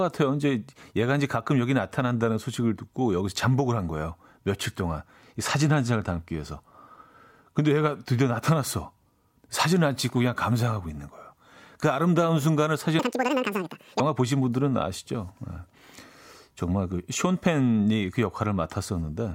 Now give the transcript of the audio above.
같아요. 이제 얘가 이제 가끔 여기 나타난다는 소식을 듣고 여기서 잠복을 한 거예요. 며칠 동안 이 사진 한 장을 담기 위해서. 근데 얘가 드디어 나타났어. 사진 을안 찍고 그냥 감상하고 있는 거예요. 그 아름다운 순간을 사진에 담기보다는 난 감상하겠다. 영화 보신 분들은 아시죠? 예. 정말 그 쇼펜이 그 역할을 맡았었는데,